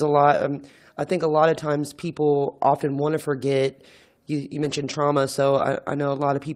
a lot. Um, I think a lot of times people often want to forget. You, you mentioned trauma, so I, I know a lot of